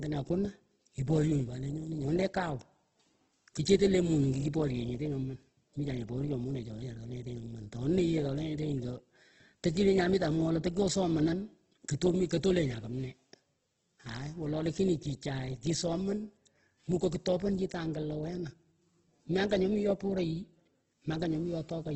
lendeneh akuna iporyoh nyih pat lenyoni nyonileh b kawh kchetehleh moningh kikiporyeh cheten nyoman michah keporyoh monechoih wechara toleny the nyoman to anihyeh tolenyetienyih kah tekinyamitah mwoolah tokyoh somenan kutoh mih katolenyah kimneh aai wolo lakini chichay kisoman mulko kutopan chitangah loh wena mih angah nyoh mih yoporah yih mih angah nyoh mih yohtokayih